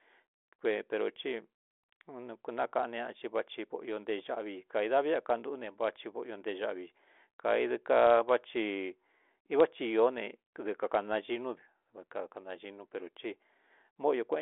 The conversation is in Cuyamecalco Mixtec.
ero tí nakaꞌne ñaꞌ in vá thi voꞌio nte xaꞌvi i kaida viꞌ a kantûꞌú ne vá thi voꞌyo nté é xaꞌví i kadɨ aváꞌ vá ti īó e dɨɨ kakānainú dɨ kakanaginú perō tí vóꞌoio kuéꞌén